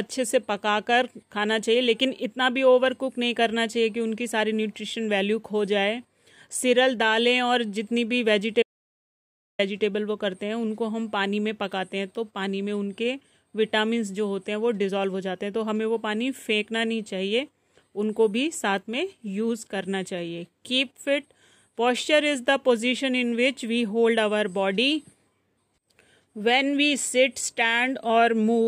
अच्छे से पकाकर खाना चाहिए लेकिन इतना भी ओवर कुक नहीं करना चाहिए कि उनकी सारी न्यूट्रिशन वैल्यू खो जाए सिरल दालें और जितनी भी वेजिटेबल वेजिटेबल वो करते हैं उनको हम पानी में पकाते हैं तो पानी में उनके विटामिन जो होते हैं वो डिज़ोल्व हो जाते हैं तो हमें वो पानी फेंकना नहीं चाहिए उनको भी साथ में यूज़ करना चाहिए keep fit posture is the position in which we hold our body when we sit stand और मूव